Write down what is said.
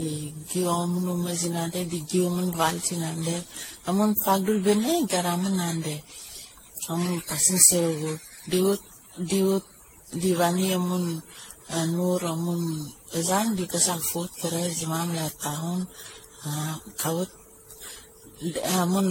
giu amun ahuma